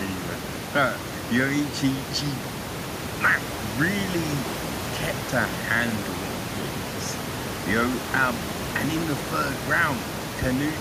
even. you know, she, she man, really kept her handle on things, you know, um, and in the third round, Canuto